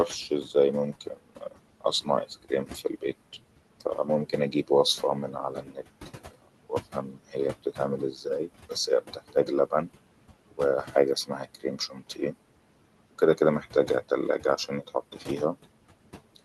معرف-معرفش اازاي ممكن اصنع ايس كريم في البيت فاممكن اجيب وصفة من عالنت وافهم هيا يتتعمل ازاي بس هي بتحتاج لبن وحاجه اسمها كريم شنتيه وكدا كدا محتتاجه التلاجه عشان تحط فيها